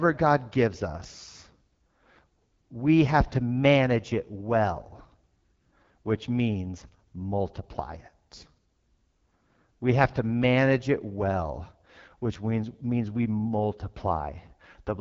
God gives us, we have to manage it well, which means multiply it. We have to manage it well, which means, means we multiply the